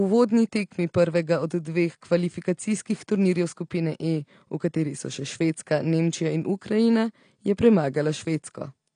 uvodni tekmi prvega od dveh kvalifikacijskih turnirjev skupine E, v kateri so še Švedska, Nemčija in Ukrajina, je premagala Švedsko.